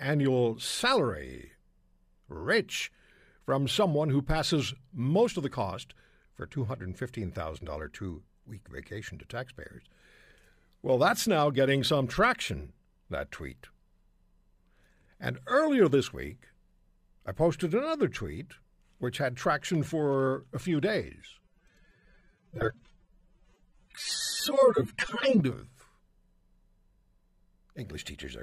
annual salary. Rich from someone who passes most of the cost for $215,000 two week vacation to taxpayers. Well, that's now getting some traction, that tweet. And earlier this week, I posted another tweet which had traction for a few days. There Sort of, kind of. English teachers are